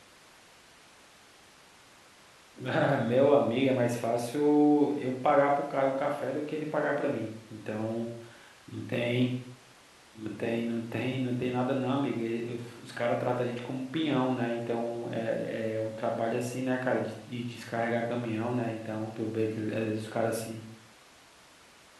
Ah, Meu amigo, é mais fácil eu pagar pro cara um café do que ele pagar pra mim. Então, não tem, não tem, não tem, não tem nada não, amigo. E- os os caras tratam a gente como peão, né? Então, é, é um trabalho assim, né, cara, de, de descarregar caminhão, né? Então, tu vê que às vezes os caras assim,